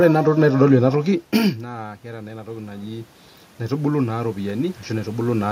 ore ntokitin naitodolu ena toki naa ntokitin nkaitubulu ropiani ashu naitubulu